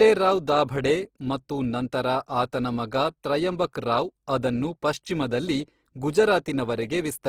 ಖಂಡೇರಾವ್ ದಾಭಡೆ ಮತ್ತು ನಂತರ ಆತನ ಮಗ ತ್ರಯಂಬಕ್ ರಾವ್ ಅದನ್ನು ಪಶ್ಚಿಮದಲ್ಲಿ ಗುಜರಾತಿನವರೆಗೆ